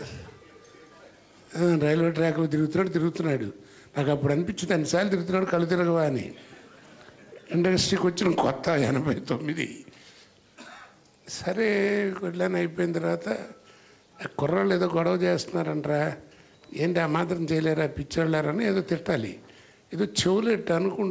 railway ట్రాక్లో తిరుగుతున్నాడు తిరుగుతున్నాడు నాకు అప్పుడు అనిపించింది అన్నిసార్లు తిరుగుతున్నాడు కళ్ళు తిరగవా అని ఇండస్ట్రీకి వచ్చిన కొత్త ఎనభై తొమ్మిది సరే గుడ్లని అయిపోయిన తర్వాత కుర్రాళ్ళు ఏదో గొడవ చేస్తున్నారంట్రా ఏంటి ఆ మాత్రం చేయలేరా పిచ్చోళ్ళారని ఏదో తిట్టాలి ఏదో చెవులెట్టు అనుకుంటూ